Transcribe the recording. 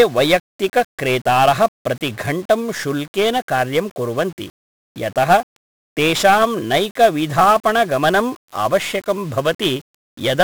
वैयक्तिकक्रेतारः प्रतिघण्टं शुल्केन कार्यं कुर्वन्ति, यतः तेषां नैकविधापणगमनम् आवश्यकं भवति